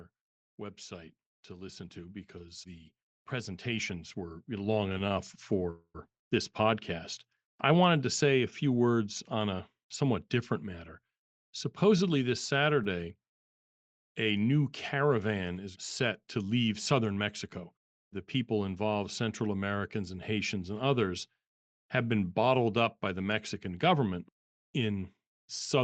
our website to listen to because the presentations were long enough for this podcast. I wanted to say a few words on a somewhat different matter. Supposedly this Saturday, a new caravan is set to leave southern Mexico. The people involved, Central Americans and Haitians and others, have been bottled up by the Mexican government in southern